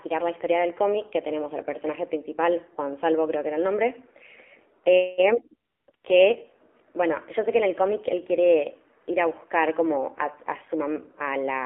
girar la historia del cómic que tenemos al personaje principal, Juan Salvo creo que era el nombre, eh, que, bueno, yo sé que en el cómic él quiere ir a buscar como a, a su mam- a la